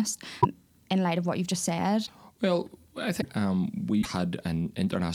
in light of what you've just said? Well, I think Um, we had an international